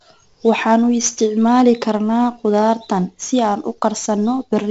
Waxaan u isticmaali karnaa khudaartan si aan u karsanno